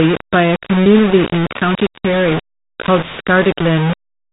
by a community in County Kerry called Scartaglin,